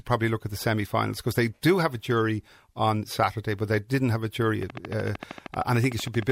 probably look at the semi finals because they do have a jury on Saturday, but they didn't have a jury. Uh, and I think it should be a bit